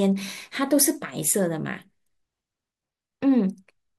间它都是白色的嘛，嗯，